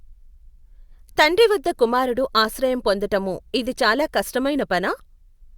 తండ్రి వద్ద కుమారుడు ఆశ్రయము పొందటము ఇది చాలా కష్టమైన పనా?